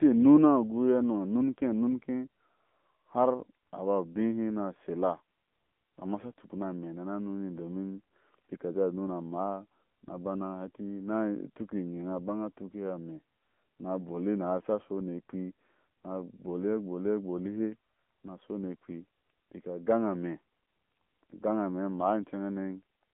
ashe nuna agui hano a nunke a nunke har a ba béhé nia shela, amma a sha tuk ni amɛ ni a na nuni domin bik a jéé a nun a maa asha tuk i nyiŋa ni a bana hee eti nia tuki nyiŋa a. baŋa tuk ihe amɛ ni a bolihe nasare iye asha shɔni ekpi, ni a bolihe bohihe, bolihe, ni a shɔni ekpi bika gaŋa amɛ agaŋa amɛ a maa iceŋ hane, ni